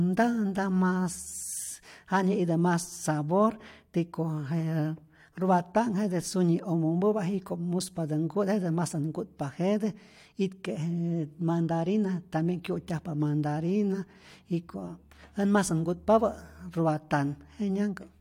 nta nta mas ja nyä'itä mas sabor, tiko je ruatan jete sunyi omompä'pä jiko' muspatä nku'tä, jete't masät nku'tpa jete, itke je mandarina, tambien kyu'tyajpa mandarina, jiko at masä't nku'tpapä ruatanh, jenyanhkä'.